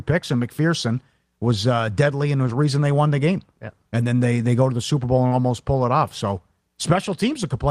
picks, and McPherson was uh, deadly and was the reason they won the game. Yeah. And then they, they go to the Super Bowl and almost pull it off. So special teams could play